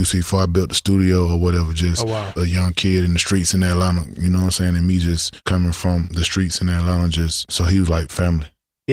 before I built the studio or whatever, just oh, wow. a young kid in the streets in Atlanta, you know what I'm saying? And me just coming from the streets in Atlanta, just so he was like family.